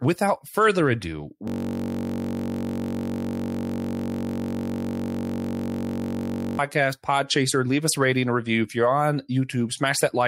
without further ado, we Podcast, Podchaser, leave us a rating and review. If you're on YouTube, smash that like